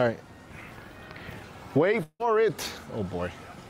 right. Wait for it. Oh boy.